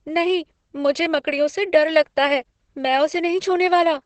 नहीं! मुझे मकड़ियों से डर लगता है। मैं उसे नहीं छूने वाला।